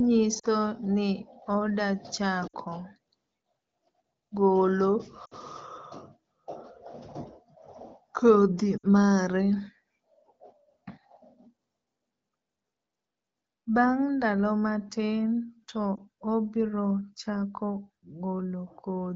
manyiso ni odachako golo kodhi mare. Bang' ndalo matin to obiro chako golo kodhi